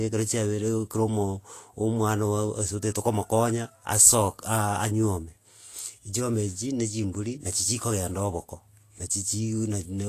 ekero chiabeire. ekero omwana oo- otagete gosoka anwome. Chiombe echi ne chibori. nachii chikogenda oboko. na chi- chii ne